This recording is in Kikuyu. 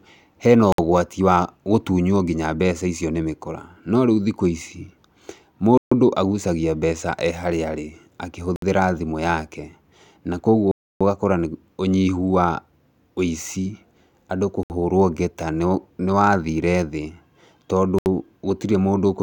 hena ũgwati wa gũtunywo nginya mbeca icio nĩ mĩkora. No rĩũ thikũ ici, mũndũ agucagia mbeca e harĩa arĩ, akĩhũthĩra thimũ yake, na koguo ũgakora nĩ ũnyihu wa ũici, andũ kũhũrwo ngeta nĩ nĩwathire thĩ, tondũ gũtirĩ mũndũ